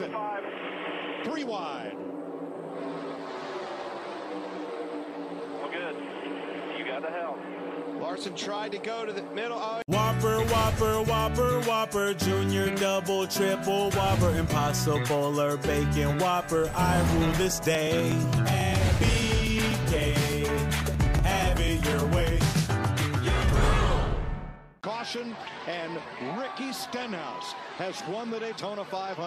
Five. Three wide. Well, good. You got the help. Larson tried to go to the middle. Oh. Whopper, whopper, whopper, whopper. Junior, double, triple, whopper. Impossible or bacon whopper. I rule this day. And BK, have it your way. Caution, and Ricky Stenhouse has won the Daytona 500.